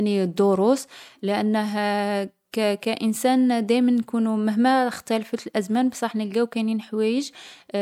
تاني الدروس، لأنه كـ كانسان دايما نكونو مهما ختلفت الأزمان بصح نلقاو كاينين حوايج